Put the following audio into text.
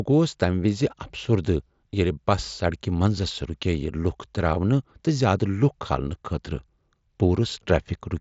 گوس تمہ وز افسردہ ییٚلہ بس سڑکہ منزس رُکیے لُکھ تراونہٕ تہٕ زیادٕ لکھ کھالنہٕ خٲطرٕ۔ پوٗرٕ ٹریفک